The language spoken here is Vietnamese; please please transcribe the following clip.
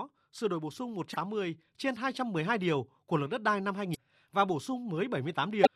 sửa đổi bổ sung 180 trên 212 điều của luật đất đai năm và bổ sung mới 78 điều.